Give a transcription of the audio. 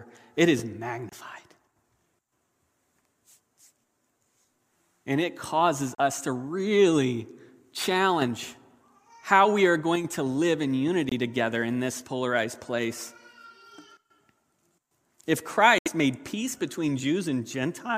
It is magnified. And it causes us to really challenge how we are going to live in unity together in this polarized place. If Christ made peace between Jews and Gentiles,